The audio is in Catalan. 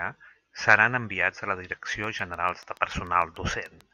ha, seran enviats a la Direcció General de Personal Docent.